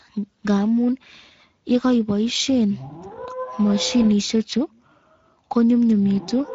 ,ngamun yekiboisyen mashinishechu ko nyumnyumitu